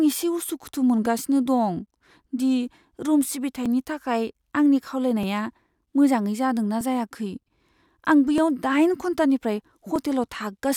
एसे उसुखुथु मोनगासिनो दं दि रुम सिबिथायनि थाखाय आंनि खावलायनाया मोजाङै जादों ना जायाखै। आं बैयाव दाइन घन्टानिफ्राय हटेलाव थागासिनो